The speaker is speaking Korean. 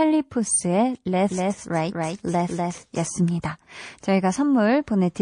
찰리 푸스의 Left, Right, Left 였습니다. 저희가 선물